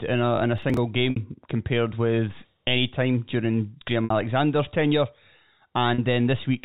in a, in a single game compared with any time during Graham Alexander's tenure. And then this week